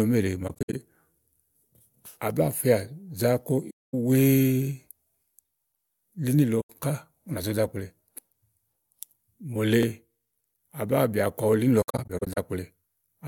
méèle màaké à bá fɛ̀ɛ à zà kɔ ikuwèe li níìlɔ ká, ú nà zó do ákple.